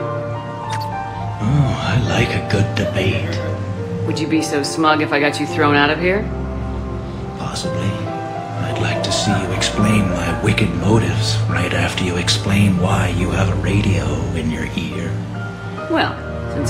Oh, I like a good debate. Would you be so smug if I got you thrown out of here? Possibly. I'd like to see you explain my wicked motives right after you explain why you have a radio in your ear. Well, since